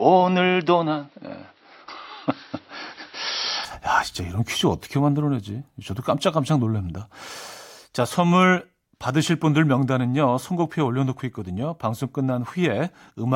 오늘도 난. 네. 야, 진짜 이런 퀴즈 어떻게 만들어내지? 저도 깜짝깜짝 놀랍니다. 자, 선물 받으실 분들 명단은요, 선곡표에 올려놓고 있거든요. 방송 끝난 후에 음악